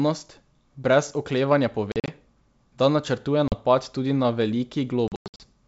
prihodnost, brez oklevanja pove, da načrtuje napad tudi na veliki globus.